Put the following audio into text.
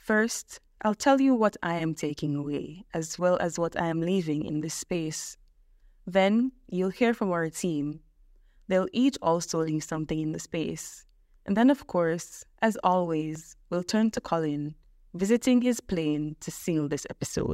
First, I'll tell you what I am taking away, as well as what I am leaving in this space. Then, you'll hear from our team. They'll each also leave something in the space. And then, of course, as always, we'll turn to Colin, visiting his plane to seal this episode.